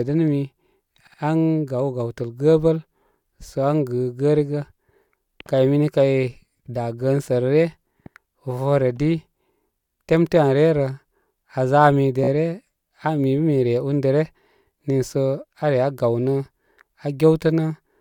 rwidənə mi an gaw gawtəl gəəbəl sə an gɨ gərigə kay mini kay, da gəəsə rə ryə, fufore di temte an re rə aa za mi derə mi bə min re ur derə niisə are aa gawnə aa gew tənə.